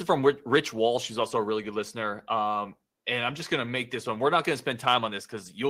is from Rich Walsh, who's also a really good listener. Um, and I'm just going to make this one. We're not going to spend time on this because you'll